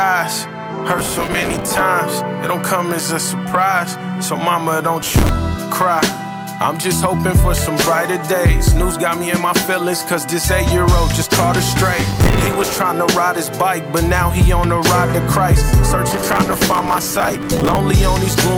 eyes. Hurt so many times. It don't come as a surprise. So, mama, don't you cry. I'm just hoping for some brighter days. News got me in my feelings, cause this eight year old just caught a straight. He was trying to ride his bike, but now he on the ride to Christ. Searching, trying to find my sight. Lonely on these